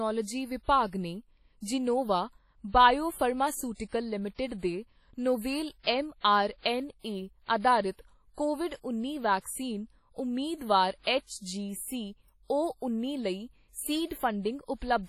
ਵਿਭਾਗ ਨੇ Gennova biopharmaceutical Limited ਦੇ novel M R N A ਅਧਾਰਿਤ ਕੋਵਿਡ ਉੱਨੀ ਵੈਕਸੀਨ ਉਮੀਦਵਾਰ ਐੱਚ ਜੀ ਸੀ ਓ ਉੱਨੀ ਲਈ ਸੀਡ ਫੰਡਿੰਗ ਉਪਲੱਬਧ